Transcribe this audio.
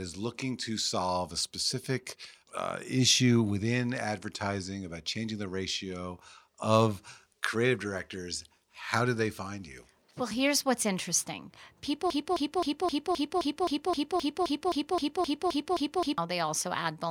is looking to solve a specific uh, issue within advertising about changing the ratio of creative directors, how do they find you? Well, here's what's interesting. People now they also add